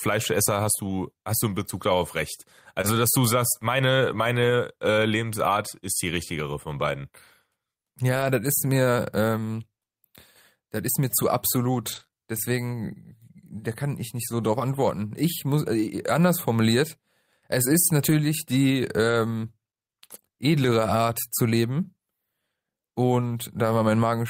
Fleischesser, hast du, hast du einen Bezug darauf recht. Also dass du sagst, meine, meine äh, Lebensart ist die richtigere von beiden. Ja, das ist mir, ähm, das ist mir zu absolut. Deswegen, da kann ich nicht so darauf antworten. Ich muss, äh, anders formuliert, es ist natürlich die ähm, edlere Art zu leben und da war mein Magen